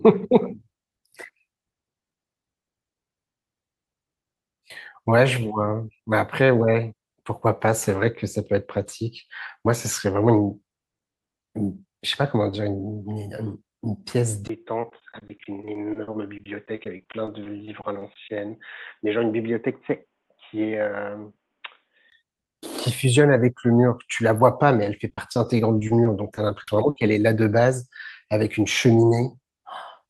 Ouais, je vois. Mais après, ouais, pourquoi pas, c'est vrai que ça peut être pratique. Moi, ce serait vraiment une- je sais pas comment dire, une, une- une- une pièce détente avec une énorme bibliothèque, avec plein de livres à l'ancienne, mais genre une bibliothèque, tu sais, qui est, euh, qui fusionne avec le mur. Tu la vois pas, mais elle fait partie intégrante du mur, donc tu as l'impression vraiment qu'elle est là de base, avec une cheminée.